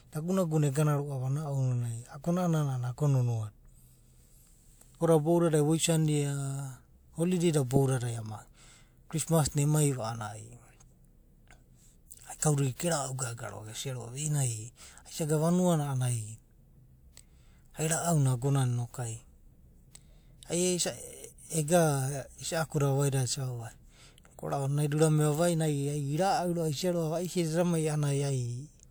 nagunaguna ega na roa’ua ounanai agona a’anana ago nonoa na. Agoda boudada voisanidia, holiday da bou dada christmas na emai roa’va anana kauda boudadai gerau gaga gesia roa’va ai isa gana uanua na a'ananai ai ra’au na ago nana ai isai ega isa’aku da vavai dada isa vavai da, ko ai naida urame ounanai ai isia roa’va ai vaisi da eda mai.